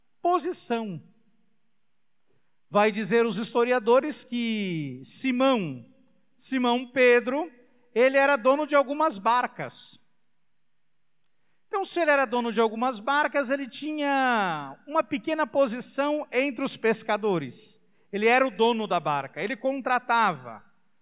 posição. Vai dizer os historiadores que Simão, Simão Pedro, ele era dono de algumas barcas. Então, se ele era dono de algumas barcas, ele tinha uma pequena posição entre os pescadores. Ele era o dono da barca, ele contratava